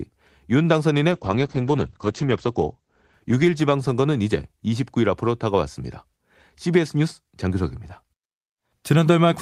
윤 당선인의 광역 행보는 거침이 없었고 6일 지방선거는 이제 29일 앞으로 다가왔습니다. CBS 뉴스 장규석입니다. 지난달 말